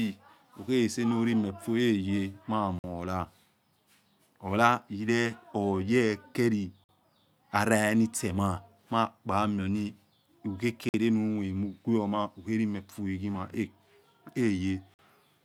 hukhelesanurimefue aye mamula ola ue oyekela, arai nitse mah mahkpa mioni hugekelenumienuguamah hukherimiefueh gimah eyei